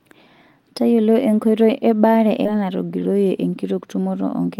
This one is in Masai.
Tayiolo enkoitoi ebaare natogiroyie enkitok tumoto oonkera.